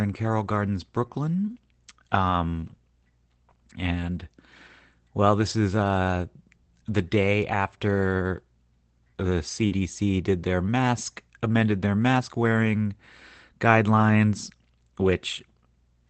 in Carroll Gardens, Brooklyn. Um, and, well, this is uh, the day after the CDC did their mask, amended their mask wearing guidelines, which